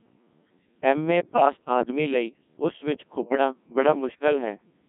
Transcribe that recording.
M. A. ਪਾਸ ਆਦਮੀ ਲਈ ਉਸ ਵਿਚ ਖੁਭਣਾ ਬੜਾ ਮੁਸ਼ਕਲ ਹੈ.